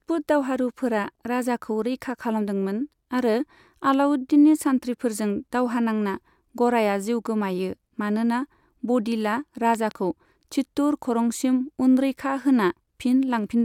दावहारुफोरा राजाखौ रैखा खालामदोंमोन आरो अलाउद्दीननि सान्थ्रिफोरजों दावहा नांना गराया जिउ गोमायो मानोना बदिलआ राजाखौ चित्तौड़ खरंसिम उनरैखा होना फिन लांफिनदोंमोन।